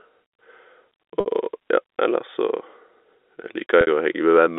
Og, ja, eller så liker jeg å henge med venner.